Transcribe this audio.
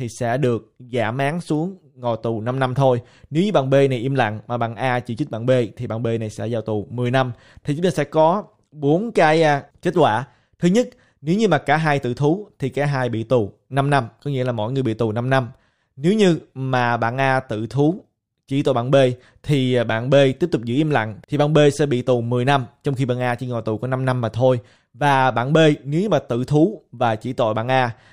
thì sẽ được giảm án xuống ngồi tù 5 năm thôi. Nếu như bạn B này im lặng mà bạn A chỉ trích bạn B thì bạn B này sẽ vào tù 10 năm. Thì chúng ta sẽ có bốn cái à, kết quả. Thứ nhất, nếu như mà cả hai tự thú thì cả hai bị tù 5 năm, có nghĩa là mỗi người bị tù 5 năm. Nếu như mà bạn A tự thú chỉ tội bạn B thì à, bạn B tiếp tục giữ im lặng thì bạn B sẽ bị tù 10 năm trong khi bạn A chỉ ngồi tù có 5 năm mà thôi và bạn B nếu mà tự thú và chỉ tội bạn A